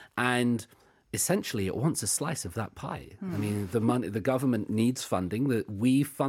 And essentially it wants a slice of that pie. Mm. I mean, the money, the government needs funding. That we fund